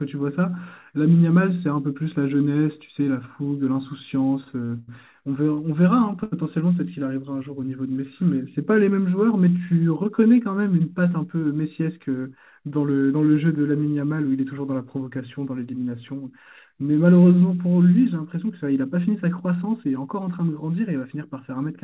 tu vois ça. Lamine Yamal, c'est un peu plus la jeunesse, tu sais, la fougue, l'insouciance, euh, on ver- on verra, hein, potentiellement, peut-être qu'il arrivera un jour au niveau de Messi, mais c'est pas les mêmes joueurs, mais tu reconnais quand même une patte un peu messiesque euh, dans le, dans le jeu de Lamine Yamal, où il est toujours dans la provocation, dans l'élimination. Mais malheureusement pour lui, j'ai l'impression que ça, il n'a pas fini sa croissance et est encore en train de grandir et il va finir par faire